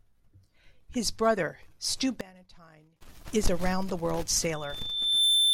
His brother, Stu Bannatyne, is a round-the-world sailor.